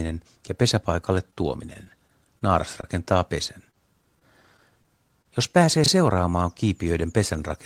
ja pesäpaikalle tuominen. Naaras rakentaa pesän. Jos pääsee seuraamaan kiipiöiden pesän